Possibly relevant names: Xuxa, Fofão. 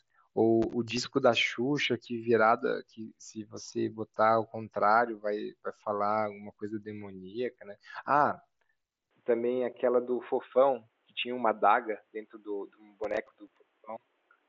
ou o disco da Xuxa que virada, que se você botar ao contrário vai, vai falar alguma coisa demoníaca, né? Ah, Também aquela do Fofão, que tinha uma adaga dentro do, do boneco do Fofão.